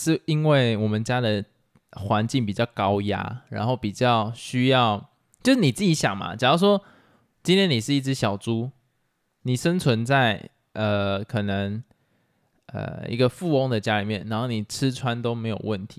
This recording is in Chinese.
是因为我们家的环境比较高压，然后比较需要，就是你自己想嘛。假如说今天你是一只小猪，你生存在呃可能。呃，一个富翁的家里面，然后你吃穿都没有问题，